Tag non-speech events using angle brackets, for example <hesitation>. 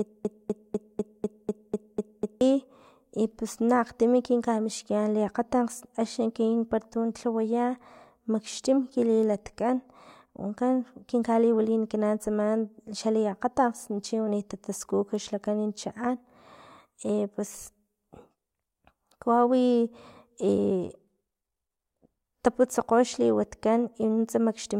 i pus na akgtin kin kamixkiyan kiakgatankgs axni ekinan pero tu lhawaya makxtim kililat kan unkge kinkaliwilinikan tsama xa li lakgatanks chiwani tataskuj tsama chaan e pues kawawi <hesitation> taputsakgo xlakan xliwat kan i nuntsa maxtim